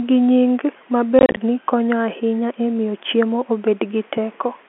nigi nying maberni konyo ahinya e miyo chiemo obed gi teko.